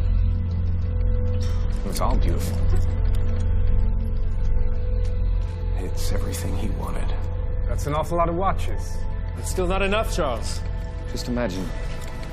It's all beautiful. That's everything he wanted. That's an awful lot of watches. It's still not enough, Charles. Just imagine